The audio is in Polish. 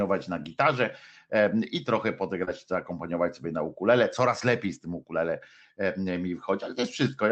na gitarze i trochę podegrać, zakomponować sobie na ukulele. Coraz lepiej z tym ukulele mi wchodzi, ale to jest wszystko.